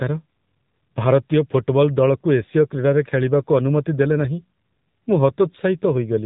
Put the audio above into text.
ଭାରତୀୟ ଫୁଟବଲ ଦଳକୁ ଏସୀୟ କ୍ରୀଡ଼ାରେ ଖେଳିବାକୁ ଅନୁମତି ଦେଲେନାହିଁ, ମୁଁ ହତୋତ୍ସାହିତ ହୋଇଗଲି।